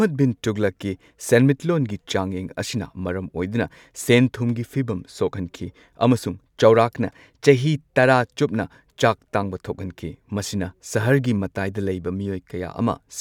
ꯕꯤꯟ ꯇꯨꯒꯂꯛꯀꯤ ꯁꯦꯟꯃꯤꯠꯂꯣꯟꯒꯤ ꯆꯥꯡꯌꯦꯡ ꯑꯁꯤꯅ ꯃꯔꯝ ꯑꯣꯏꯗꯨꯅ ꯁꯦꯟ ꯊꯨꯝꯒꯤ ꯐꯤꯚꯝ ꯁꯣꯛꯍꯟꯈꯤ꯫ ꯑꯃꯁꯨꯡ ꯆꯥꯎꯔꯥꯛꯅ ꯆꯍꯤ ꯇꯔꯥ ꯆꯨꯞꯅ ꯆꯥꯛ ꯇꯥꯡꯕ ꯊꯣꯛꯍꯟꯈꯤ꯫ ꯃꯁꯤꯅ ꯁꯍꯔꯒꯤ ꯃꯇꯥꯏꯗ ꯂꯩꯕ ꯃꯤꯑꯣꯏ ꯀꯌꯥ ꯑꯃ